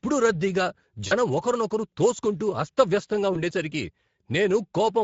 ఎప్పుడూ రద్దీగా, జనం ఒకరినొకరు తోసుకుంటూ అస్తవ్యస్తంగా ఉండేసరికి నేను కోపం